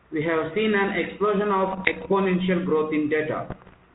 We have seen an explosion of exponential growth in data.